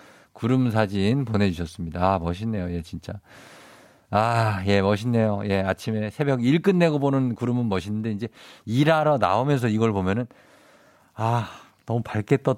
구름 사진 보내주셨습니다. 아, 멋있네요. 예, 진짜. 아, 예, 멋있네요. 예, 아침에 새벽 일 끝내고 보는 구름은 멋있는데 이제 일하러 나오면서 이걸 보면은 아, 너무 밝게